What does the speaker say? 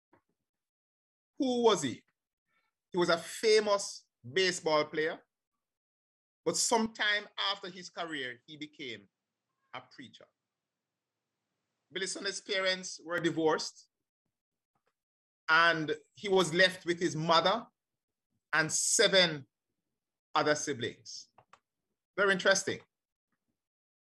Who was he? He was a famous baseball player, but sometime after his career, he became a preacher. Billy Sunday's parents were divorced, and he was left with his mother and seven other siblings. Very interesting.